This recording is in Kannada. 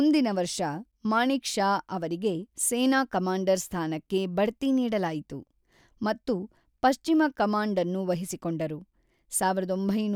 ಮುಂದಿನ ವರ್ಷ, ಮಾಣಿಕ್‌ ಷಾ ಅವರಿಗೆ ಸೇನಾ ಕಮಾಂಡರ್ ಸ್ಥಾನಕ್ಕೆ ಬಡ್ತಿ ನೀಡಲಾಯಿತು ಮತ್ತು ಪಶ್ಚಿಮ ಕಮಾಂಡ್ ಅನ್ನು ವಹಿಸಿಕೊಂಡರು, ಸಾವಿರದ ಒಂಬೈನೂರ